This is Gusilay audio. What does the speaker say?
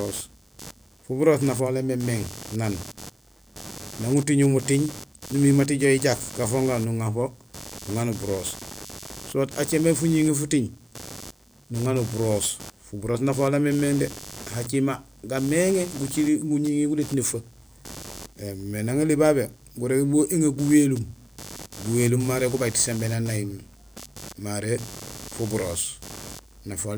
fuburoos, nafahol émémééŋ, nang utiŋul muting numi mat jowi jak, gafooŋ gagu, nuŋa fo uŋa nuburoos soit acé may fuŋiŋi futing, nuŋa nuburoos. Fuburoos nafahol namémééŋ dé hajima gaméŋé gucili; guŋiŋil gulét néfee éém. Mais nang éli babé gurégé bugo éŋaar guwéélum, guwéélum maré gubajut simbé nang nay; maré fuburoos, nafahol